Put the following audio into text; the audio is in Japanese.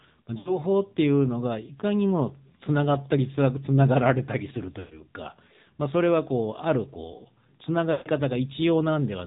報っていうのがいかにもつながったりつながられたりするとか、まあ、それはこうあるこうつなが方が一様なんでは